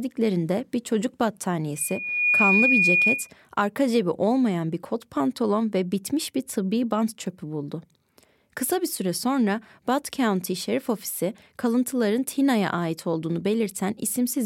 incelediklerinde bir çocuk battaniyesi, kanlı bir ceket, arka cebi olmayan bir kot pantolon ve bitmiş bir tıbbi bant çöpü buldu. Kısa bir süre sonra Bat County Şerif Ofisi kalıntıların Tina'ya ait olduğunu belirten isimsiz